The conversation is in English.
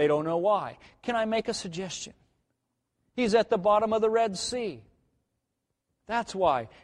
They don't know why. Can I make a suggestion? He's at the bottom of the Red Sea. That's why